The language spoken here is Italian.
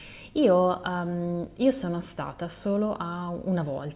Io, ehm, io sono stata solo a una volta,